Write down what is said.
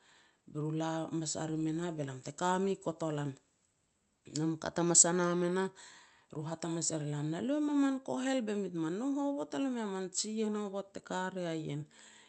be ru la hamas a rim e nah, be lam te ka mi kotolan. Be lam kat hamas a nam e nah, ru hat hamas er elam, "Na lu e mum a man kohel be mi teme nong hovot e nomi a man jiien hovot te ka rea ien",